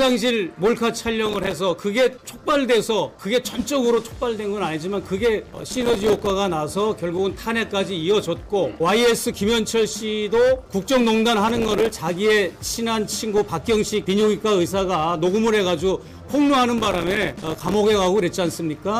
의상실 몰카 촬영을 해서 그게 촉발돼서 그게 전적으로 촉발된 건 아니지만 그게 어, 시너지 효과가 나서 결국은 탄핵까지 이어졌고 YS 김현철 씨도 국정농단 하는 거를 자기의 친한 친구 박경식 비뇨기과 의사가 녹음을 해가지고 폭로하는 바람에 어, 감옥에 가고 그랬지 않습니까?